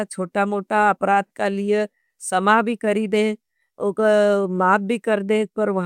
छोटा मोटा अपराद का लिये समा भी करी दे, माप भी कर दे पर